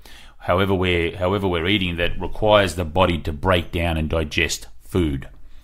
however we're, however we're eating, that requires the body to break down and digest food.